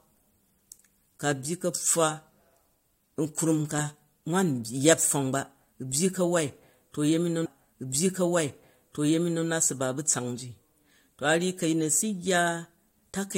ka byyi ka̱pfwa nkrum ka wan a̱ yya pfong ba a̱ byyi ka̱wai, to a̱yemi nu a̱na su ba bu̱ tsang ji, to a ryyi ku a̱yin a̱su yya takai